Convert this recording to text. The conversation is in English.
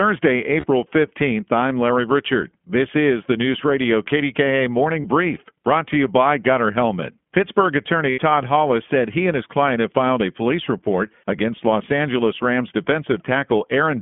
Thursday, April 15th. I'm Larry Richert. This is the News Radio KDKA Morning Brief, brought to you by Gutter Helmet. Pittsburgh attorney Todd Hollis said he and his client have filed a police report against Los Angeles Rams defensive tackle Aaron